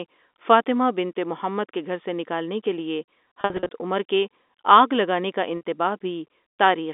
فاطمہ بنت محمد کے گھر سے نکالنے کے لیے حضرت عمر کے آگ لگانے کا انتباہ بھی تاریخ